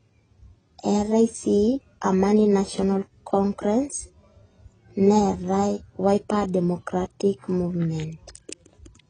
eetai sii Amani National Congress neetai Wiper Democratic Movement.